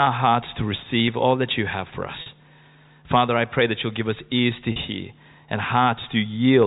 our hearts to receive all that you have for us. Father, I pray that you'll give us ears to hear and hearts to yield